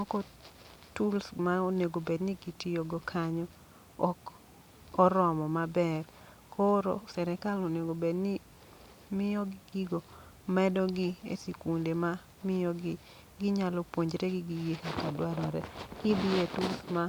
moko tools ma onegobedni gitiyogo kanyo, ok oromo maber. Koro serikal onego bedni miyogi gigo, medogi e sikunde ma miyogi ginyalo puonjre gigi kaka dwarore. Gidhiye tools ma,